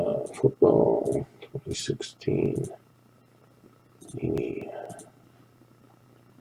football 2016.